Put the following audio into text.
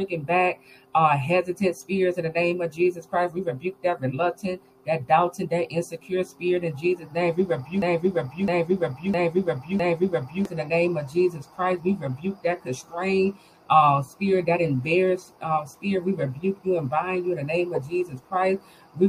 back, uh, hesitant spirits in the name of Jesus Christ. We rebuke that reluctant, that doubting, that insecure spirit in Jesus' name. We rebuke in the name of Jesus Christ. We rebuke that constraint uh, spirit that embarrassed uh, spirit. We rebuke you and bind you in the name of Jesus Christ. We